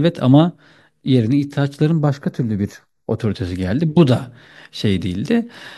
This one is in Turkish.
evet ama yerine İttihatçıların başka türlü bir otoritesi geldi. Bu da şey değildi.